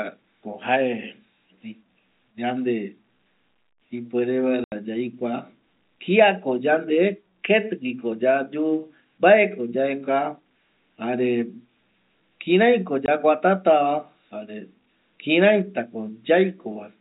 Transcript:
ko jae yande ipuere vaera yaikua kiako yande, ketigüi ko yaiko, ketipa yaja yaiko